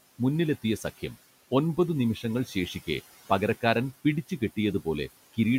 മുന്നിലെത്തിയ സഖ്യം ഒൻപതു നിമിഷങ്ങൾ ശേഷിക്കേ പകരക്കാരൻ പിടിച്ചു കെട്ടിയതുപോലെ